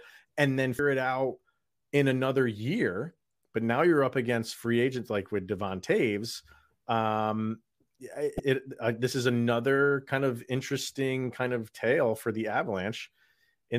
and then it out in another year? But now you're up against free agents like with Devon Toews. Um, it, it uh, this is another kind of interesting kind of tale for the Avalanche in